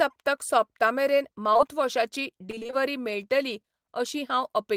सप्तक सोंपता मेरेन माउथवॉशाची ची डिलिव्हरी मेळटली अशी हांव